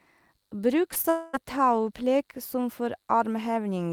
Bruk tauopplegg som for armhevningene.